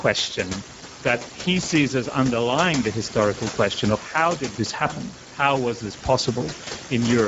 question that he sees as underlying the historical question of how did this happen? How was this possible in Europe?